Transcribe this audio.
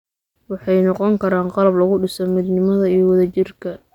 Waxay noqon karaan qalab lagu dhiso midnimada iyo wadajirka.